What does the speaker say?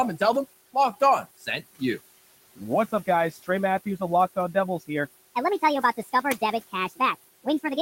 and tell them locked on sent you. What's up, guys? Trey Matthews of Locked On Devils here. And let me tell you about Discover Debit Cash Back. Wings for the game?